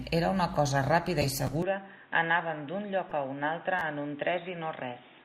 era una cosa ràpida i segura, anaven d'un lloc a un altre en un tres i no res.